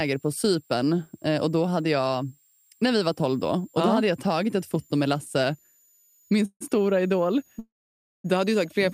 på Sypen eh, och då hade jag... När vi var 12 då. Och ja. då hade jag tagit ett foto med Lasse min stora idol. Du hade ju tagit fler